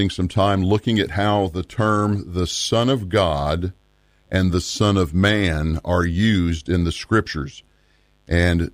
some time looking at how the term the Son of God and the Son of Man are used in the scriptures. And